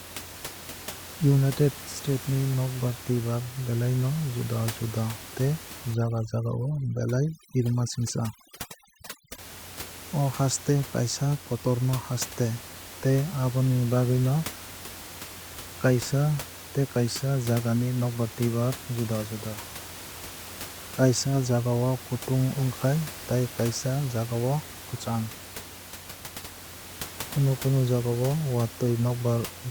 United state ni nokbar twuibar belai no juda juda tei jaga jagao belai kirima singsa. O haste kaisa kotorma haste tei aboni bagwui no kaisa tei kaisa jaga ni nokbar twuibar juda juda. Kaisa jagao kutung wngkhai tei kaisa jaga o kwchang. Kunu kunu jaga o watwui nokbar